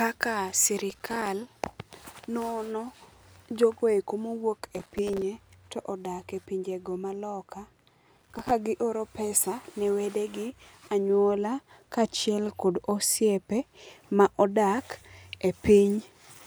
kaka sirikal nono jogo ego mowuok e pinye to odak e pinjego ma loka ,kaka gioro pesa ne wedegi, anyuola kachiel kod osiepe ma odak e piny